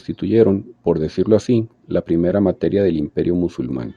constituyeron, por decirlo así, la primera materia del imperio musulmán.